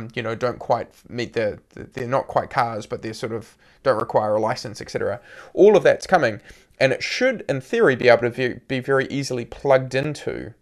you know don't quite meet the they're not quite cars, but they're sort of don't require a license, etc. All of that's coming and it should, in theory, be able to be very easily plugged into